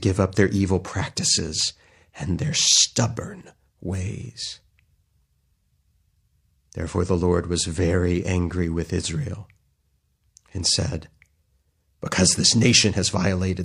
give up their evil practices and their stubborn ways. Therefore, the Lord was very angry with Israel and said, because this nation has violated